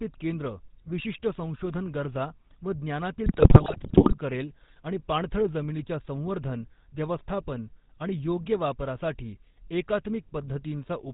केंद्र विशिष्ट संशोधन गरजा व ज्ञानातील तफावत दूर करेल आणि पाणथळ जमिनीच्या संवर्धन, व्यवस्थापन आणि योग्य वापरासाठी एकात्मिक पध्दतींचा